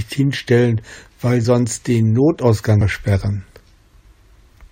nicht hinstellen, weil sonst den Notausgang versperren.